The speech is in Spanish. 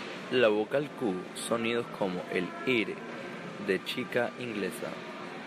La vocal q sonidos "como el "ir" de 'chica' inglesa".